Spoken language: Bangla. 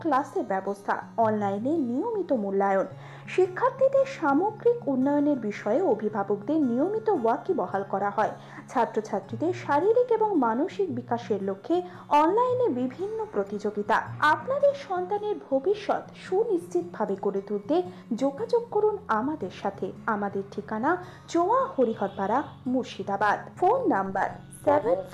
ক্লাসের ব্যবস্থা অনলাইনে নিয়মিত মূল্যায়ন শিক্ষার্থীদের সামগ্রিক উন্নয়নের বিষয়ে অভিভাবকদের নিয়মিত ওয়াকি বহাল করা হয় ছাত্রছাত্রীদের শারীরিক এবং মানসিক বিকাশের লক্ষ্যে অনলাইনে বিভিন্ন প্রতিযোগিতা আপনাদের সন্তানের ভবিষ্যৎ সুনিশ্চিতভাবে গড়ে তুলতে যোগাযোগ করুন আমাদের সাথে আমাদের ঠিকানা Chowa Hariharpara Murshidabad phone number seven